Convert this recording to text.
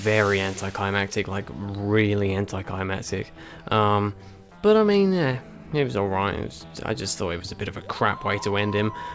very anticlimactic, like really anticlimactic. Um, but I mean, yeah, it was alright. I just thought it was a bit of a crap way to end him.